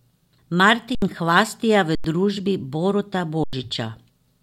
Martin Hvastija v družbi Boruta Božiča.